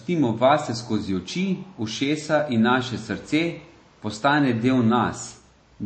spustimo vase skozi oči, ušesa in naše srce, postane del nas,